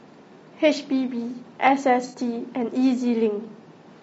H P B S S T and E Z Link